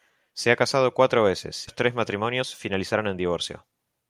Se ha casado cuatro veces, tres matrimonios finalizaron en divorcio.